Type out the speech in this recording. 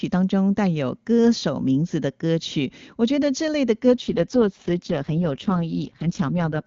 曲当中带有歌手名字的歌曲，我觉得这类的歌曲的作词者很有创意，很巧妙的